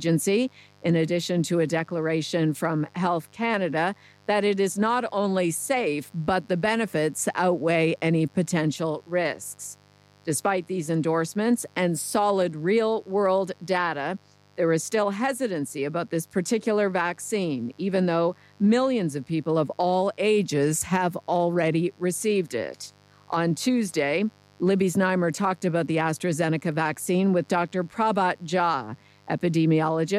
Agency, in addition to a declaration from Health Canada that it is not only safe, but the benefits outweigh any potential risks. Despite these endorsements and solid real world data, there is still hesitancy about this particular vaccine, even though millions of people of all ages have already received it. On Tuesday, Libby Znaimer talked about the AstraZeneca vaccine with Dr. Prabhat Jha, epidemiologist